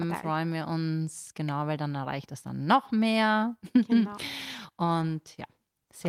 freuen wir uns, genau, weil dann erreicht das dann noch mehr. Genau. Und ja, sehr,